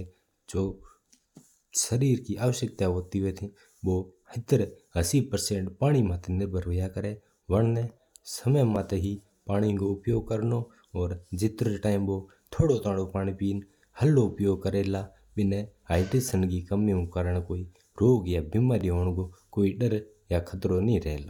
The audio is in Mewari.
जो शरीर री आवश्यकता हुआ है नी बा सत्तर-अस्सी प्रतिशत पानी माता ही निर्भर करा